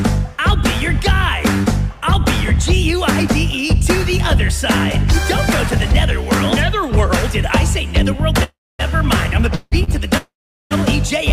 I'll be your guide. I'll be your G-U-I-D-E to the other side. Don't go to the netherworld. Netherworld? Did I say netherworld? Never mind. I'm a B to the double E, J,